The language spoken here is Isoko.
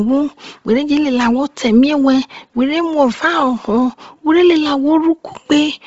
ahwo who re mu ova hoho who ve